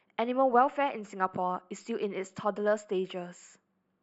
animal welfare in Singapore is still in its toddler stages